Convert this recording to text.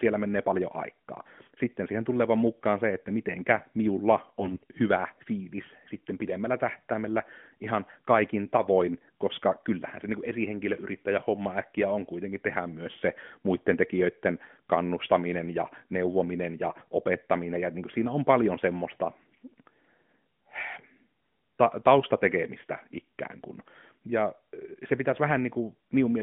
Siellä menee paljon aikaa. Sitten siihen tulevan mukaan se, että mitenkä miulla on hyvä fiilis sitten pidemmällä tähtäimellä ihan kaikin tavoin, koska kyllähän se niin esihenkilöyrittäjä homma äkkiä on kuitenkin tehdä myös se muiden tekijöiden kannustaminen ja neuvominen ja opettaminen. Ja niin kuin siinä on paljon semmoista ta- taustatekemistä ikään kuin. Ja äh, se pitäisi vähän niin kuin minun